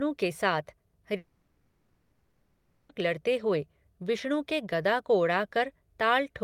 के साथ, लड़ते हुए, विष्णु के गदा को उड़ा कर, ताल